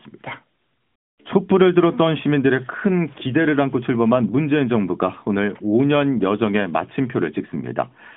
기자였습니다. 촛불을 들었던 시민들의 큰 기대를 안고 출범한 문재인 정부가 오늘 5년 여정의 마침표를 찍습니다.